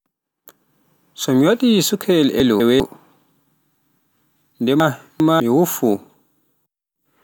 So mi waɗtii cukalel e welo, ndeen maa mi woppu,